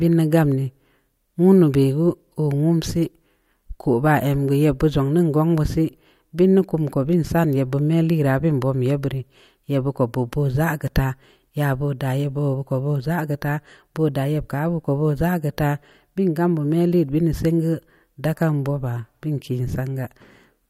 bəən nə gamm nii wunu bə wa ɔ wum sii ko ba ən nu gunge nu sii bəən nu kuko bəən san ya bəlii ra ye bərə ya buu ko bubbu nza gue taa ya bu da ya buu guba nza geu ta bu da yeb ka ye nza geu ta bəən gamnuu me lii siingue da kan buuba pəən kii n sanga.